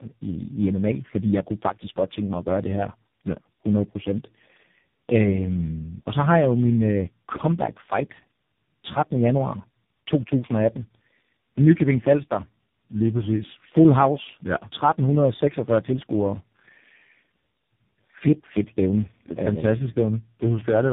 i, i MMA? Fordi jeg kunne faktisk godt tænke mig at gøre det her ja. 100 procent. Øh, og så har jeg jo min øh, comeback fight 13. januar 2018. Nykøbing Falster. Lige præcis. Full house. Ja. 1346 tilskuere. Fedt, fedt stævne. Fantastisk øh, stævne. Det husker jeg det i